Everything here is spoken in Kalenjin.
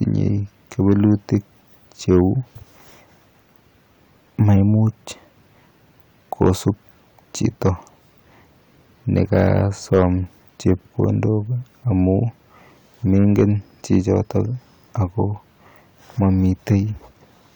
tinye kewelutik cheuu Mai much kosub chito megasom chebkondok ih amuun meingen chichiton Ako mamiten